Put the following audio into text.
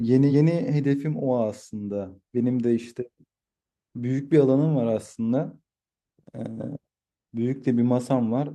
Yeni yeni hedefim o aslında. Benim de işte büyük bir alanım var aslında. Ee, büyük de bir masam var.